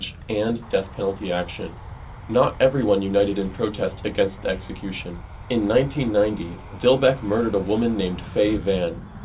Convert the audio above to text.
and Death Penalty Action. Not everyone united in protest against the execution. In 1990, Dillbeck murdered a woman named Faye Vann.